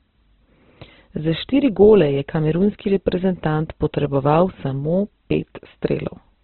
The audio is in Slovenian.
Za štiri gole je kamerunski reprezentant potreboval samo pet strelov.